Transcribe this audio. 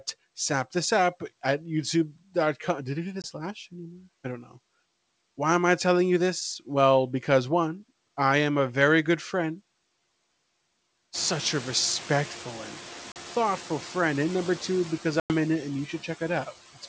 Sap the Sap at YouTube.com. Did it do the slash anymore? I don't know. Why am I telling you this? Well, because one, I am a very good friend. Such a respectful and thoughtful friend. And number two, because I'm in it and you should check it out. It's